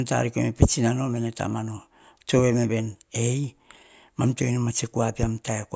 tarikoeme pe tsinano mene tamano tsue waeme veni, ei, emam to iu noma tse kua piam tae